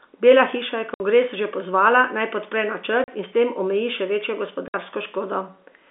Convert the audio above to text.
Bela hiša je kongres že pozvala naj podpre načrt in s tem omeji še večjo gospodarsko škodo.